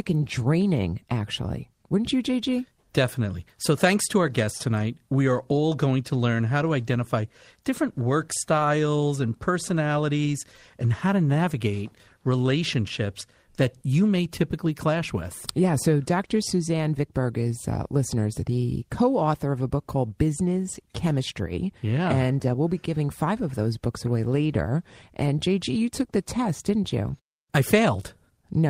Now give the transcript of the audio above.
and draining, actually. Wouldn't you, JG? Definitely. So, thanks to our guests tonight, we are all going to learn how to identify different work styles and personalities and how to navigate relationships that you may typically clash with. Yeah, so Dr. Suzanne Vickberg is, uh, listeners, the co author of a book called Business Chemistry. Yeah. And uh, we'll be giving five of those books away later. And JG, you took the test, didn't you? I failed. No,